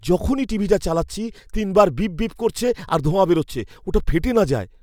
যখনই টিভিটা চালাচ্ছি, তিনবার বিপ বিপ করছে আর ধোঁয়া বেরোচ্ছে। ওটা ফেটে না যায়!